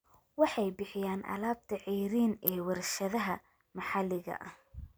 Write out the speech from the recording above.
Waxay bixiyaan alaabta ceeriin ee warshadaha maxalliga ah.